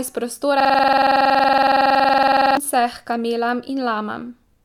iz prostora punce h kamelam in lamam.